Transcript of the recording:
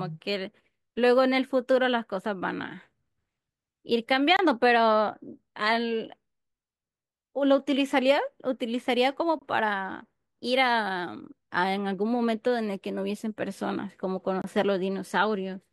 que luego en el futuro las cosas van a ir cambiando, pero al, o lo utilizaría, lo utilizaría como para ir a, a en algún momento en el que no hubiesen personas, como conocer los dinosaurios